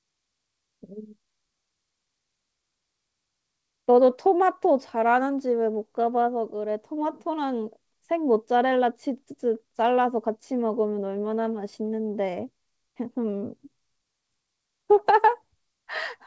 너도 토마토 잘하는 집에 못 가봐서 그래. 토마토랑 생 모짜렐라 치즈 잘라서 같이 먹으면 얼마나 맛있는데. 음.